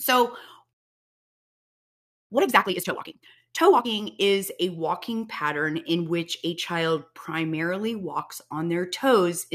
So, what exactly is toe walking? Toe walking is a walking pattern in which a child primarily walks on their toes